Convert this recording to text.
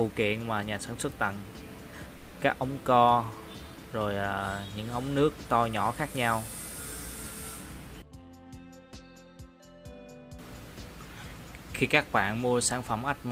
phụ kiện mà nhà sản xuất tặng các ống co rồi à, những ống nước to nhỏ khác nhau khi các bạn mua sản phẩm Atman